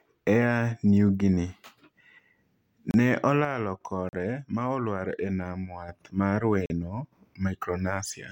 Air Niugini:Ne olalo kore ma olwar e nam wath mar Weno Micronasia